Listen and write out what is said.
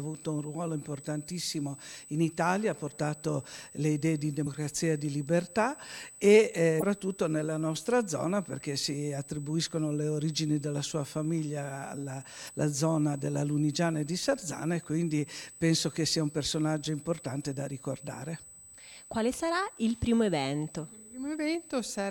avuto un ruolo importantissimo in Italia, ha portato le idee di democrazia e di libertà e eh, soprattutto nella nostra zona, perché si attribuiscono le origini della sua famiglia alla zona della Lunigiana e di Sarzana e quindi penso che sia un personaggio importante da ricordare. Quale sarà il primo evento? evento